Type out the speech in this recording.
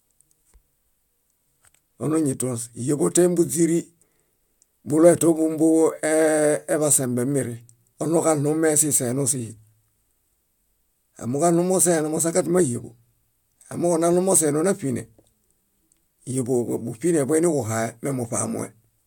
oɭuñituõs. Híeḃo tóembuźiri, buloe toḃumbu ee- eḃasembemiri oɭũġaɭumee siseeni síhi. Amooġo aɭumo seeno mosakatuma híeḃo. Amooġo naɭumo seeno náṗine. Híeḃo búṗinea boiniġuhae memuṗamue.